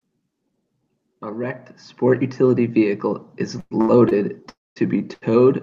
A wrecked sport utility vehicle is loaded to be towed